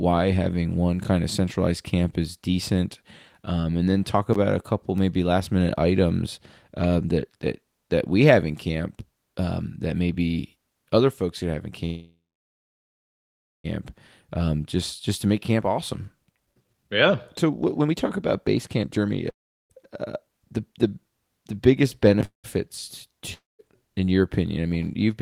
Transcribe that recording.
why having one kind of centralized camp is decent, um, and then talk about a couple maybe last minute items uh, that that that we have in camp um, that maybe other folks could have in camp, um, just just to make camp awesome. Yeah. So w- when we talk about camp Jeremy, uh, the the the biggest benefits to in your opinion, I mean, you've